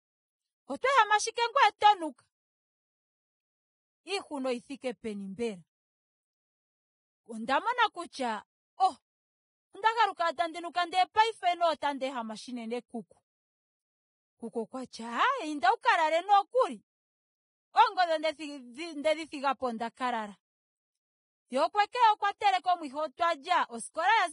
oto ehama shike ngweye oto nuka? Iihuna oyi thike peni mbela? Onda mona kutya oh onda haluka ashike tandi nuka. ihe ngaashingeyi otandi ehama unene kuku. Kuku okwati aaye inda wu ka lala nokuli. Oongodhi ondedhi ondedhi thigapo onda ka lala. Ye okwekeya okwa teleka omwiha ota lya. oskola ya